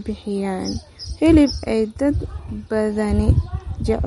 bixiyaan hilib ay dad badani jecel